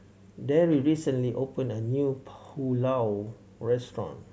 Darry recently opened a new Pulao Restaurant